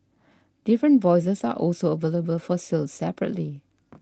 different voices are also available for sale separately